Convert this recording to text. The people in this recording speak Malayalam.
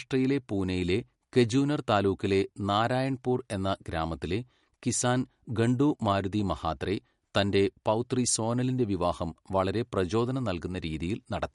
പൂനയിലെ കെജൂനർ താലൂക്കിലെ നാരായൺപുർ എന്ന ഗ്രാമത്തിലെ കിസാൻ ഘംഡു മാരുതി മഹാത്രെ തൻ്റെ പൗത്രി സോനലിൻ്റെ വിവാഹം വളരെ പ്രചോദനം നല്കുന്ന രീതിയിൽ നടത്തി.